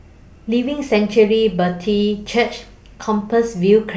Living Sanctuary Brethren Church Compassvale